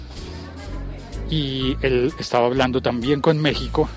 y él estaba hablando también con México,